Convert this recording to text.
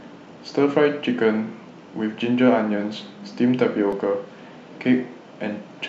Stir Fry Chicken with Ginger Onions Steamed Tapioca Cake and